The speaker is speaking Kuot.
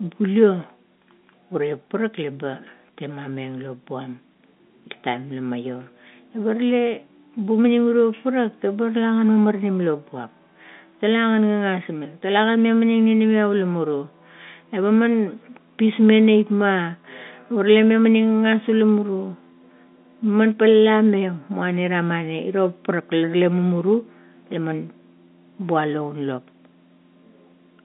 bulio, ure paparak leba temameng lop buam taim la maio. Barale bumaning urio paparak ga ga la gan mamaranim lop buam, tala gan gagas meng, tala gan memaning ninimiap ula muru, eba man pesmeng neipma tale memaning gagas ula mumuru, man palalameng, muana ira mani iro paparak la rale mumuru, la man bualo un lop.